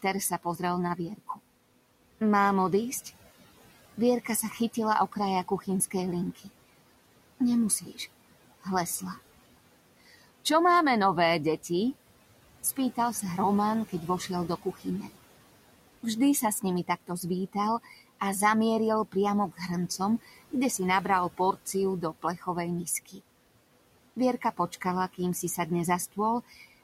sa pozrel na Vierku. Mám odísť? Vierka sa chytila okraja kuchynskej linky. Nemusíš, hlesla. Čo máme nové, deti? Spýtal sa Roman, keď vošiel do kuchyne. Vždy sa s nimi takto zvítal a zamieril priamo k hrncom, kde si nabral porciu do plechovej misky. Vierka počkala, kým si sadne za stôl